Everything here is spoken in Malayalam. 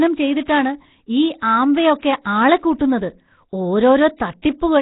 ചെയ്തിട്ടാണ് ഈ ആംവേ ഒക്കെ ആളെ കൂട്ടുന്നത്; ഓരോരോ തട്ടിപ്പുകൾ!